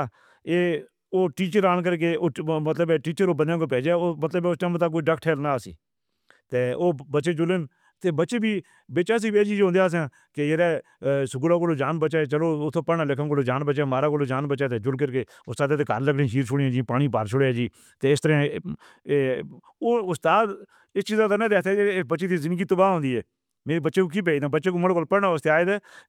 یے ٹیچر آنے کر کے مطلب ٹیچر بن جائے مطلب ٹائم تک کوئی ٹریول نہ سی تو بچے جلن تے بچے وی بیچائی زِندہ۔ کے سکول جان بچہ چلو اُوہاں پڑھنا لکھنا کو جان بچہ ہمارا جان بچہ ہے جو کر کے اُس دوکان لگݨے، چِیر چھوڑݨے جی، پانی بھر سویا جی تو اِس طرح سے اِس اُستاد اِس چیز کا نتیجہ اِس بچی کی زِندگی تباہ ہوتی ہے۔ بچے کو پڑھنا پسند ہے